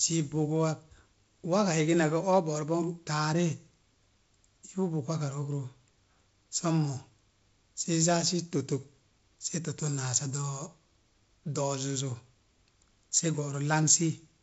sii bogo wak waka eki nabo o̱o̱ bo̱rə bo̱n ru taare ipu bog waka rookro. Sommo sei zaa sii tokək, si totə naasa do̱o̱naasa do̱'ozəzə sei bo̱'rə langsi.